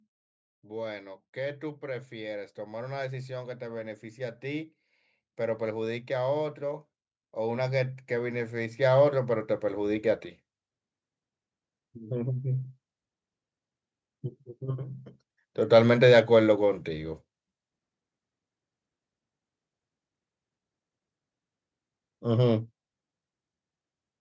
bueno, ¿qué tú prefieres? ¿Tomar una decisión que te beneficie a ti, pero perjudique a otro? ¿O una que, que beneficie a otro, pero te perjudique a ti? Totalmente de acuerdo contigo. Ujú.